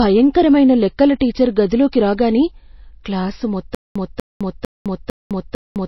భయంకరమైన లెక్కల టీచరు గదిలోకి రాగానే క్లాసు మొత్తం